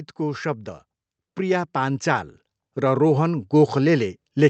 गीतको शब्द प्रिया पान्चाल र रोहन गोखलेले